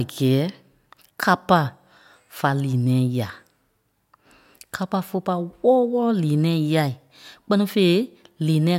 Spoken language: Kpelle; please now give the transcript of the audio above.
gɛ́ɛ kâpa fa lii nɛ̃ɛ yà. Kâpa fé pâi wɔ́lɔ wɔlɔ lii nɛ̃ɛ yâi. Kpɛ́ni fêi, lii nɛ̃ɛ